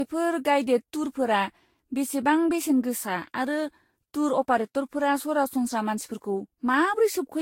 बेफोर गाइडेड टुरफोरा बेसेबां बेसेन गोसा आरो टूर अपारेटरफोरा सरासनस्रा मानसिफोरखौ माब्रै सोबख'यो